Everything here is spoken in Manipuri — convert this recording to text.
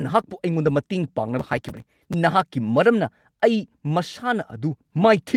ꯅꯍꯥꯛꯄꯨ ꯑꯩꯉꯣꯟꯗ ꯃꯇꯦꯡ ꯄꯥꯡꯅꯕ ꯍꯥꯏꯈꯤꯕꯅꯤ! ꯅꯍꯥꯛꯀꯤ ꯃꯔꯝꯅ ꯑꯩ ꯃꯁꯥꯟꯅ ꯑꯗꯨ